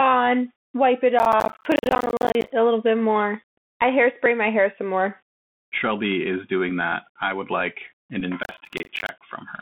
on wipe it off put it on a, li- a little bit more i hairspray my hair some more shelby is doing that i would like an investigate check from her